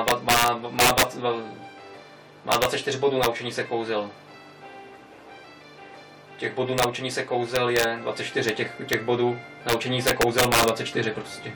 má, má, má, má, má 24 bodů na učení se kouzel těch bodů naučení se kouzel je 24, těch, těch bodů naučení se kouzel má 24 prostě.